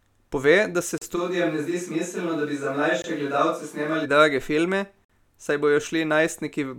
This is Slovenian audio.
Pove, da se studiem ne zdi smiselno, da bi za mlajše gledalce snemali drage filme, saj bodo šli najstniki